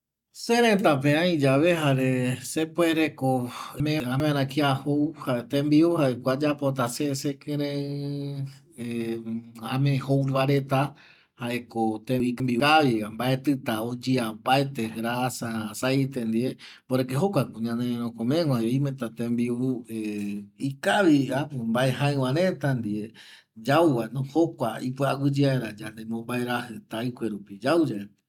Se rëtape aiyave sepuereko ame vaera kia tembiu jaeko ayapota se sekƚreƚ ame jouvareta jaeko tembiu ikaviva mbaetƚta oyea opaete grasa, aceite ndie porque jokuako ñane rerokomeguavi, oimeta tembiu kavi mbae jaƚva reta ndie yauvano jukua aguƚyeara yande mombaerajƚ taƚkue rupi yauyae